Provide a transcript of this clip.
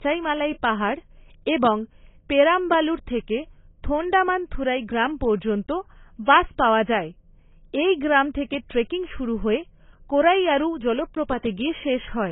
পাচাইমালাই পাহাড় এবং পেরাম্বালুর থেকে থোন্ডামান্থুরাই গ্রাম পর্যন্ত বাস পাওয়া যায়। এই গ্রাম থেকে ট্রেকিং শুরু হয়ে কোরাইয়ারু জলপ্রপাতে গিয়ে শেষ হয়।